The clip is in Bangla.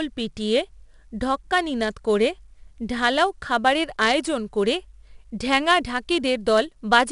পিটিয়ে, ঢক্কানিনাদ করে, ঢালাও খাবারের আয়োজন করে, ঢ্যাঙা ঢাকিদের দ‍‍‍ল